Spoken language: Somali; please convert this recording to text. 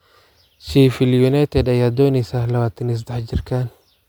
Sheffield United ayaa dooneysa 23 jirkaan.